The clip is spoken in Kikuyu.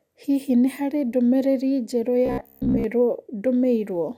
Hihi nĩ harĩ ndũmĩrĩri njerũ ya i-mīrū ndũmĩirũo?